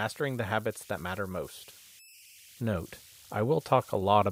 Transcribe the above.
Mastering the Habits That Matter Most. Note, I will talk a lot